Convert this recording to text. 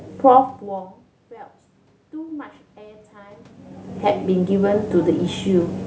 Prof Wong felt too much airtime had been given to the issue